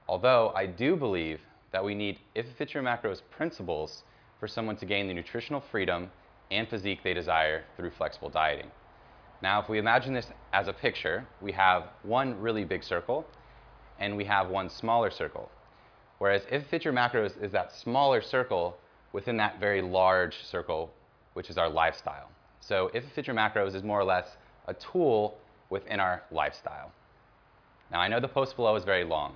Although I do believe that we need if it fits your macros principles for someone to gain the nutritional freedom and physique they desire through flexible dieting. Now, if we imagine this as a picture, we have one really big circle and we have one smaller circle. Whereas if it fits your macros is that smaller circle within that very large circle, which is our lifestyle. So if it fits your macros is more or less a tool within our lifestyle. Now, I know the post below is very long,